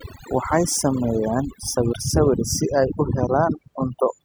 Waxay sameeyaan sawir-sawir si ay u helaan cunto.